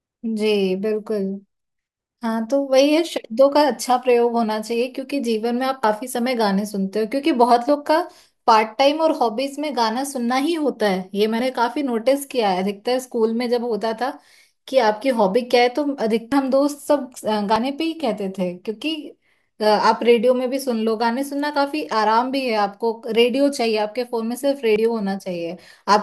जी बिल्कुल हाँ तो वही है शब्दों का अच्छा प्रयोग होना चाहिए क्योंकि जीवन में आप काफी समय गाने सुनते हो क्योंकि बहुत लोग का पार्ट टाइम और हॉबीज में गाना सुनना ही होता है ये मैंने काफी नोटिस किया है अधिकतर स्कूल में जब होता था कि आपकी हॉबी क्या है तो अधिकतर हम दोस्त सब अ, गाने पे ही कहते थे क्योंकि अ, आप रेडियो में भी सुन लो गाने सुनना काफी आराम भी है आपको रेडियो चाहिए आपके फोन में सिर्फ रेडियो होना चाहिए